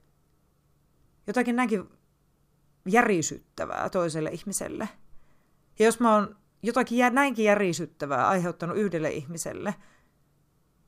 jotakin näinkin järisyttävää toiselle ihmiselle. Ja jos mä oon jotakin näinkin järisyttävää aiheuttanut yhdelle ihmiselle,